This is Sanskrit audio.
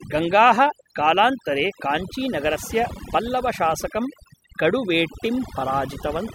गङ्गाः कालान्तरे काञ्चीनगरस्य पल्लवशासकं कडुवेट्टिं पराजितवन्तः।